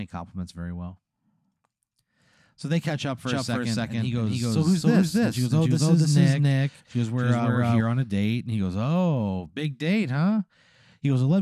take compliments very well. So they catch up for a second, and he goes, "So who's this?" And she goes, "Oh, this is Nick." She goes, "We're uh, we're here on a date." And he goes, "Oh, big date, huh?" He goes, well, "Let